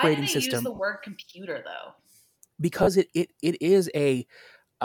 why do they system. Use the word computer though, because it it it is a.